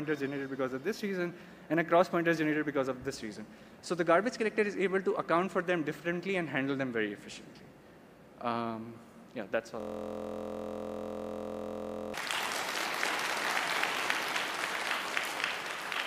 is generated because of this reason, and a cross pointer is generated because of this reason. So the garbage collector is able to account for them differently and handle them very efficiently. Um, yeah, that's all